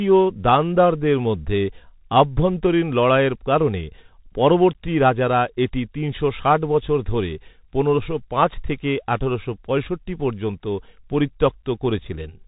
দানদারদের মধ্যে আভ্যন্তরীণ লড়াইয়ের কারণে পরবর্তী রাজারা এটি তিনশো ষাট বছর ধরে পনেরোশো পাঁচ থেকে আঠারোশো পঁয়ষট্টি পর্যন্ত পরিত্যক্ত করেছিলেন